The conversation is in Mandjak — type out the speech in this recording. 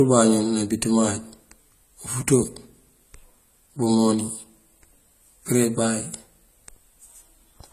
ufúuţo, bëmoni, përe páay.